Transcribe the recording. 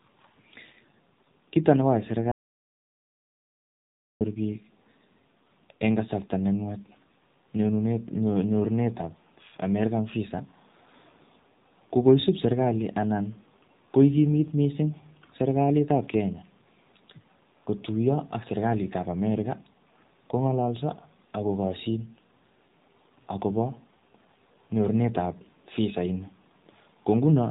Kito nekoyai serikali, biik eng kasarta nenwach nyorunet-nyorunetab American visa ko koisub serikali anan koikimit missing serikalitap Kenya kotuyo ak serikalit ap America, kongololso, akkokoshin akobo nyorunetab visa ini. Ko nguno,